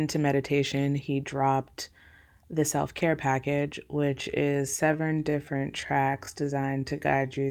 meditation, he dropped the self care package, which is seven different tracks designed to guide you